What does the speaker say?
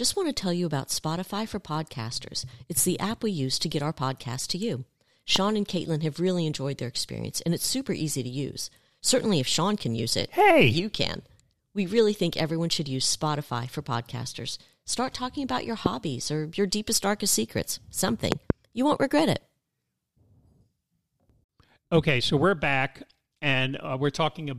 just want to tell you about Spotify for Podcasters. It's the app we use to get our podcast to you. Sean and Caitlin have really enjoyed their experience, and it's super easy to use. Certainly, if Sean can use it, hey, you can. We really think everyone should use Spotify for podcasters. Start talking about your hobbies or your deepest, darkest secrets, something you won't regret it. Okay, so we're back and uh, we're talking